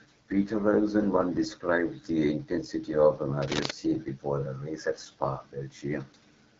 Peter Revson once described the intensity of Mairesse before a race at Spa, Belgium.